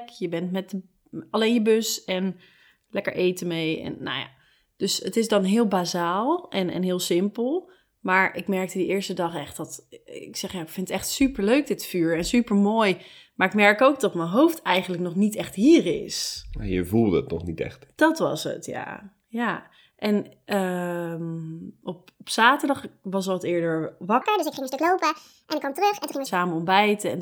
Je bent met alleen je bus en lekker eten mee. En nou ja, dus het is dan heel bazaal en, en heel simpel. Maar ik merkte die eerste dag echt dat ik zeg, ja, ik vind het echt super leuk dit vuur en super mooi. Maar ik merk ook dat mijn hoofd eigenlijk nog niet echt hier is. Je voelde het nog niet echt. Dat was het, ja. ja. En ehm, op, op zaterdag was wat eerder wakker, dus ik ging een stuk lopen. En ik kwam terug en toen gingen we samen ontbijten en het